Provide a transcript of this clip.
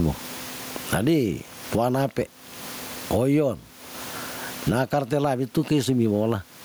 jadi tuana pe ohiyon nakartela wituti simiwol